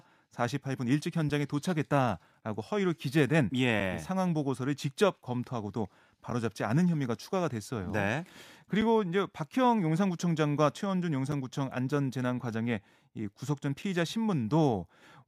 48분 일찍 현장에 도착했다라고 허위로 기재된 예. 상황 보고서를 직접 검토하고도 바로잡지 않은 혐의가 추가가 됐어요. 네. 그리고 이제 박형 용산구청장과 최원준 용산구청 안전재난과장의 이 구속 전 피의자 신문도